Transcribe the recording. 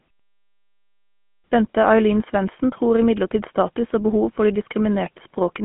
Bente Ailin Svendsen tror imidlertid status og behov for de diskriminerte språkene